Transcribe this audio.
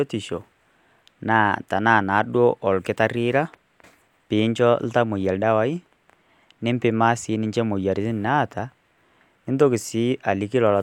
biotisho, naa tanaa naa duo ira olkitari ira, pee incho iltamwoiya ildawai, nimpimaa naa sininche imoyiaritin naata, nintoki sii ajoki lelo